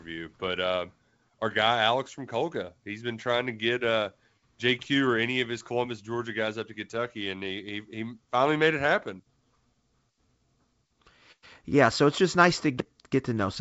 interview, but uh, our guy Alex from Colga, he's been trying to get uh, JQ or any of his Columbus, Georgia guys up to Kentucky, and he, he, he finally made it happen. Yeah, so it's just nice to get, get to know some